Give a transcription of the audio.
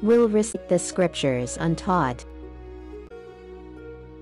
will recite the scriptures untaught.